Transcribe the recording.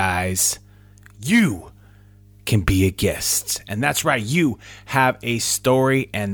guys? You can be a guest. And that's right, you have a story, and